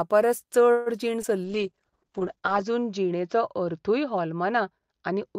अर्दापरस चड जीण सल्ली, पूण आजून जिणेचो अर्थूय होलमना आनी